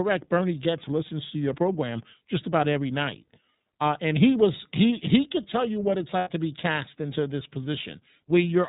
correct. Bernie Goetz listens to your program just about every night, uh, and he was he he could tell you what it's like to be cast into this position where you're